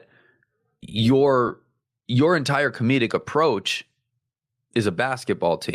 your your entire comedic approach is a basketball